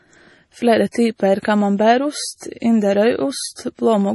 Flere typer camembert-ost, Inderøyost,